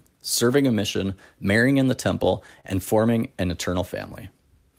serving a mission, marrying in the temple, and forming an eternal family.